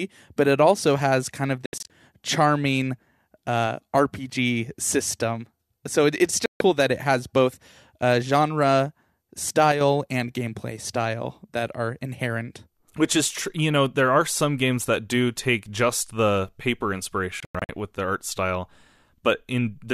but it also has kind of this charming uh, RPG system. So it, it's just cool that it has both uh, genre style and gameplay style that are inherent. Which is, tr- you know, there are some games that do take just the paper inspiration, right, with the art style, but in